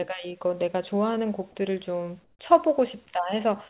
내가 이거 내가 좋아하는 곡들을 좀 쳐보고 싶다 해서